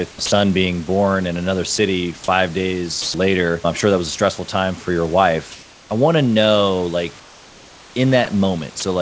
with the son being born in another city five days later. I'm sure that was a stressful time for your wife. I want to know, like, in that moment. So,